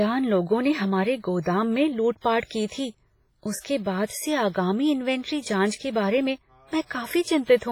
लोगों ने हमारे गोदाम में लूटपाट की थी, उसके बाद से आगामी इन्वेंट्री जाँच के बारे में मैं काफी चिंतित